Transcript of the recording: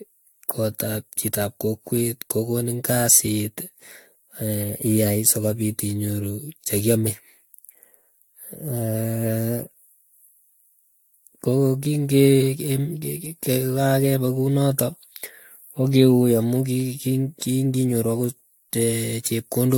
kootap chitap kokwet kokonin kasit iai sokopit inyoru chekiamei. Ko kinge ke kokakepe kounotok ko kiu amu kii kinginyoru akot chepkondok